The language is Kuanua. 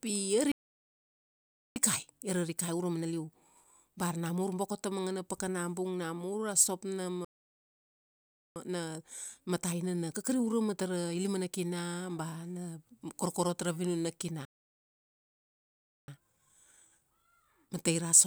i arikai. Ararikai urama naliu. Bar namur boko tamanagana pakana bung namur a sop na ma, na mataina na kakari urama tara ilima na kina ba na korkorot ra vinun na kina. Matai ra sop.